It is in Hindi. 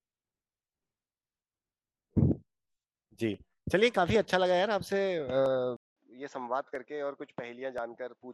जी चलिए काफी अच्छा लगा यार आपसे अ, ये संवाद करके और कुछ पहेलियां जानकर